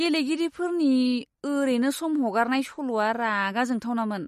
गेलेगिरिफोरनि ओरेनो सम हगारनाय सल'आ रागा जोंथावनामोन!